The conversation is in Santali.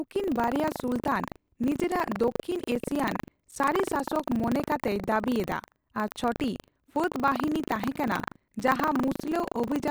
ᱱᱩᱠᱤᱱ ᱵᱟᱨᱭᱟ ᱥᱩᱞᱛᱟᱱ ᱱᱤᱡᱮᱨᱟᱜ ᱫᱚᱠᱷᱤᱱ ᱮᱥᱤᱭᱟᱱ ᱥᱟᱹᱨᱤ ᱥᱟᱥᱚᱠ ᱢᱚᱱᱮ ᱠᱟᱛᱮᱭ ᱫᱟᱹᱵᱤ ᱮᱫᱟ ᱟᱨ ᱪᱷᱚᱴᱤ ᱯᱷᱟᱹᱫᱵᱟᱦᱱᱤ ᱛᱟᱦᱮᱸ ᱠᱟᱱᱟ ᱡᱟᱦᱟᱸ ᱢᱩᱥᱞᱟᱹ ᱟᱵᱷᱤᱡᱟᱹᱛ